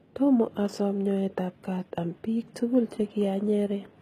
tomo asom nyoetab kaat am biik tugul che kianyeren